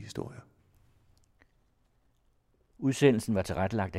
historier. Udsendelsen var tilrettelagt af